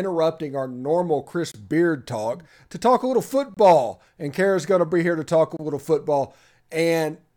interrupting our normal Chris Beard talk to talk a little football. And Kara's going to be here to talk a little football. And